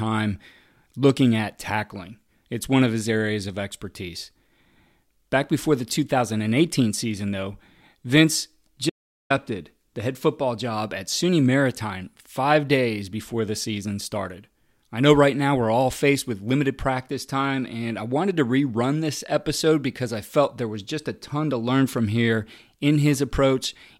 time looking at tackling. It's one of his areas of expertise. Back before the 2018 season, though, Vince just accepted the head football job at SUNY Maritime five days before the season started. I know right now we're all faced with limited practice time, and I wanted to rerun this episode because I felt there was just a ton to learn from here in his approach